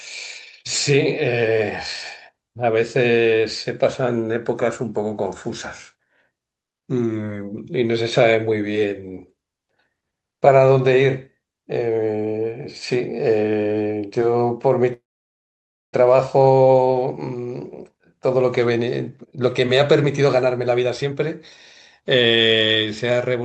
Sí, eh, a veces se pasan épocas un poco confusas Mm, y no se sabe muy bien para dónde ir. Eh, sí, eh, yo por mi trabajo, mm, todo lo que, ven- lo que me ha permitido ganarme la vida siempre. Eh, se ha